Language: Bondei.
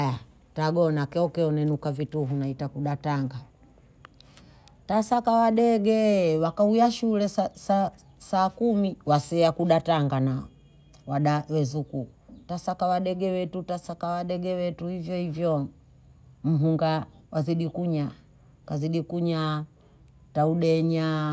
tagona keoke onenuka vituhuna. Ita kudatanga. Tasaka wadege. Wakahuya shule sa- sa- saa kumi. Wase ya kudatanga na wezuku. Tasaka wadege wetu, tasaka wadege wetu. Ivieo, ivieo. Mhunga wazidi kunya. Kazidi kunya. Taudenya,